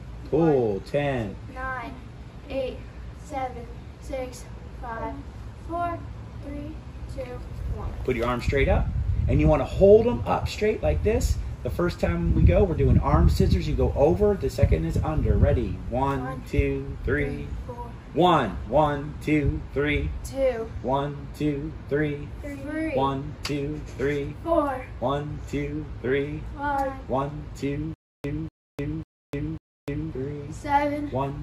Pull. One, ten. Nine, eight, seven, six, five, four, three, two, one. Put your arms straight up. And you want to hold them up straight like this the first time we go, we're doing arm scissors. You go over, the second is under. ready 1123 4 1123 2 123 3 123 4 123 5 123 6 123 7 123 8 123 9 one two, three. three four. One, three. Seven. One,